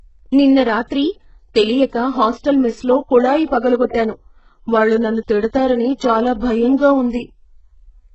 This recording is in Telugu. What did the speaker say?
నిన్న రాత్రి తెలియక హాస్టల్ మెస్లో కుళాయి పగలగొట్టాను, వాళ్ళు నన్ను తిడతారని చాలా భయంగా ఉంది.